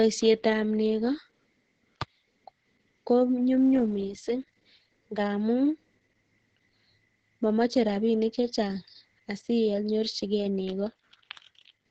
Boisiet ap nego konyumnyum miising' ngaamun mameche rabanik chechang' asiyanyorchigei nego